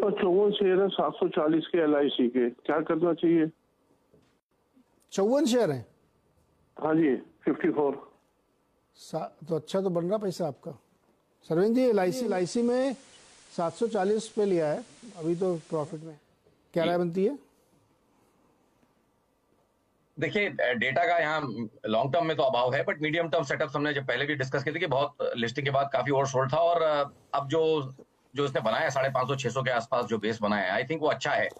पास चौवन शेयर है सात सौ चालीस के एल के क्या करना चाहिए चौवन शेयर है हाँ जी फिफ्टी फोर तो अच्छा तो बन रहा पैसा आपका सरवीन जी एल में 740 पे लिया है अभी तो प्रॉफिट में है क्या राय बनती है देखिए डेटा का यहाँ लॉन्ग टर्म में तो अभाव है बट मीडियम टर्म सेटअप हमने जब पहले भी डिस्कस किए थे कि बहुत लिस्टिंग के बाद काफी ओवर सोल्ड था और अब जो जो उसने बनाया साढ़े पाँच सौ छह सौ के आसपास जो बेस बनाया आई थिंक वो अच्छा है